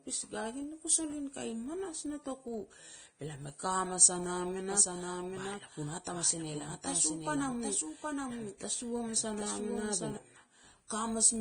pas gua ien, lia ku solin ka i manas notoku." Be lam e ka hamanas a nam e nah ba lapun e hat hamas e ne lam, "Tasu pan a mum." Be lam tasu hamas a nam e nah be lam na ka hamas mu